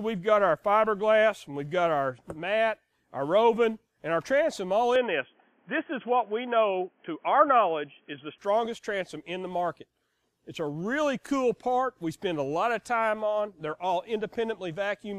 we've got our fiberglass, and we've got our mat, our roving, and our transom all in this. This is what we know, to our knowledge, is the strongest transom in the market. It's a really cool part we spend a lot of time on. They're all independently vacuum